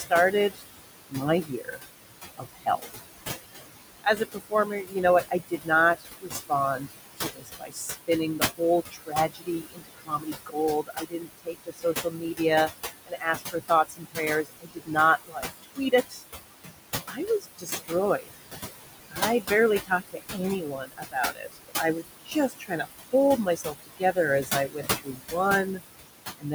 started my year of hell. As a performer, you know what? I did not respond to this by spinning the whole tragedy into comedy gold. I didn't take to social media and ask for thoughts and prayers. I did not live tweet it. I was destroyed. I barely talked to anyone about it. I was just trying to hold myself together as I went through one and